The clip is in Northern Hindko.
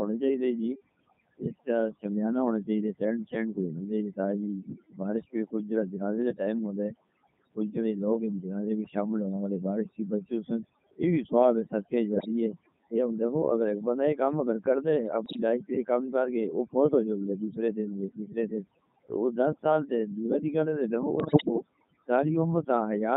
ہونے چاہی دے جی اس تاں شمیانہ ہونے چاہی دے ٹینٹ شینٹ کوئی ہونے چاہی دے تائیں بارش بھی کوئی جنادے تاں ٹائم ہوندے کوئی جوڑے لوگ ان جنادے بھی شامل ہونے والے بارش بھی بچو سنے یہ بھی سواب ہے صدقہ جاری ہے۔ یہ ہونے دیکھو اگر ایک بندہ ایک کام اگر کر دے اپنی لائف ایک کام کر کے وہ فوت ہو جندہ دوسرے دن یا تیسرے دن تو وہ دس سال تے دورہ دی گل دے دیکھو۔ انہوں کو ساری امت تاں حیات